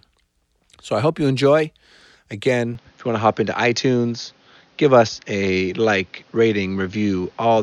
So I hope you enjoy. Again, if you want to hop into iTunes, give us a like, rating, review, all